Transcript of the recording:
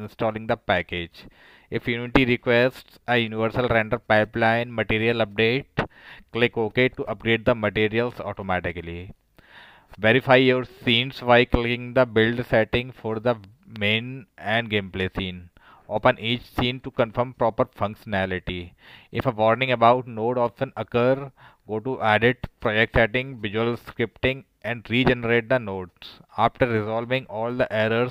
installing the package if unity requests a universal render pipeline material update click ok to update the materials automatically verify your scenes by clicking the build setting for the main and gameplay scene Open each scene to confirm proper functionality. If a warning about node option occur, go to edit, project setting, visual scripting and regenerate the nodes. After resolving all the errors